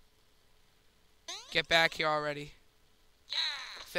Get back here already.